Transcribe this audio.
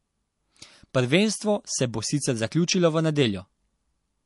Prvenstvo se bo sicer zaključilo v nedeljo.